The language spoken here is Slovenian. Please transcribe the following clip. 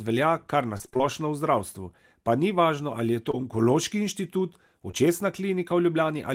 velja kar na splošno v zdravstvu, pa ni važno, ali je to Onkološki inštitut, Očesna klinika v Ljubljani